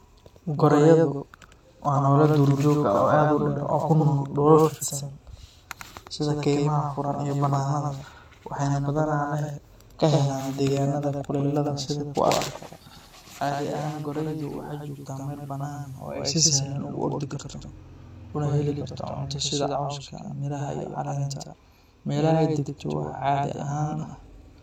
Goraydu waa noole duurjoog ah oo aad u dheer oo ku nool dhulal fidsan sida kaymaha furan iyo bannaanada, waxayna badanaa ka helaan deegaanada kulaylaha sida kuwa Afrika. Cadhi ahaan, goraydu waxay joogtaa meel bannaan ah oo ay si sahlan ugu ordi karto una heli karto cunto sida cawska, miraha iyo caleenta. Meelaha ay degto waxaa caadi ahaan ah